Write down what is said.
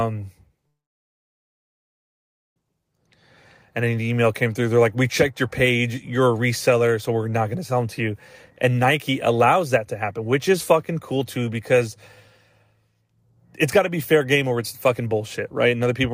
Um, and an email came through. They're like, we checked your page. You're a reseller, so we're not going to sell them to you. And Nike allows that to happen, which is fucking cool too, because it's got to be fair game or it's fucking bullshit, right? And other people